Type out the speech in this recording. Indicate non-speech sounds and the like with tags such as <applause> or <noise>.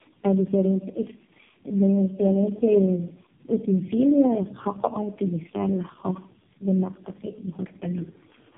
La diferente <hesitation> utensilio la hoj nqab'an utilizar la hoj winaq taqee' yahwur palín.